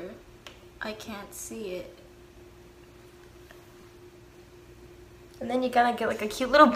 I can't see it. And then you gotta get like a cute little